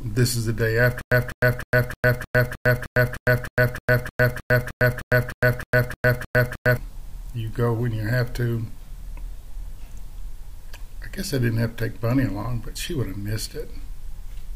This is the day afterward. you go when you have to guess I didn't have to take Bunny along, but she would have missed it.